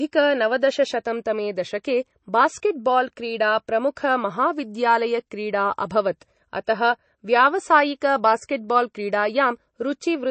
नवदशशतं तमे दशके बास्केट्बाल् क्रीडा प्रमुख महाविद्यालयक्रीडा अभवत्, अतः व्यावसायिक बास्केट्बाल् क्रीडायां रुचि